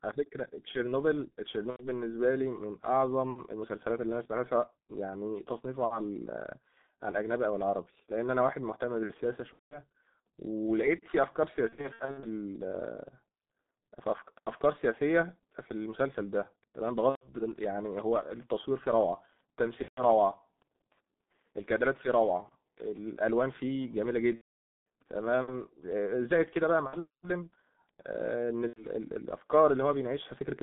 على فكرة تشيرنوبل تشيرنوبل بالنسبة لي من أعظم المسلسلات اللي أنا سمعتها سواء يعني تصنيفه على ال- على الأجنبي أو العربي لأن أنا واحد مهتم بالسياسة شوية ولقيت في افكار سياسيه في قلب ال... في أفك... افكار سياسيه في المسلسل ده تمام بغض يعني هو التصوير فيه روعه التمثيل روعه الكادرات فيه روعه الالوان فيه جميله جدا تمام آه، زائد كده بقى يا معلم آه، ان ال... الافكار اللي هو بيناقشها فكره